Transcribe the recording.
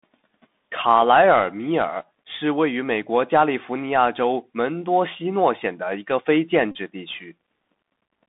卡莱尔米尔是位于美国加利福尼亚州门多西诺县的一个非建制地区。